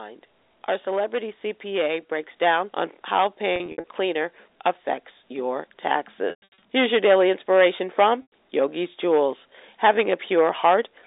mind. Our celebrity CPA breaks down on how paying your cleaner affects your taxes. Here's your daily inspiration from Yogi's Jewels. Having a pure heart